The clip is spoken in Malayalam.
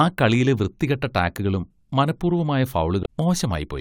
ആ കളിയിലെ വൃത്തികെട്ട ടാക്കുകളും മനപ്പൂർവമായ ഫൗളുകളും മോശമായിപ്പോയി.